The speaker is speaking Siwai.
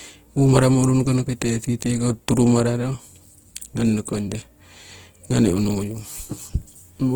umaramo unukono kite tiko turumararo ngoni nokongye ngoni unuyu.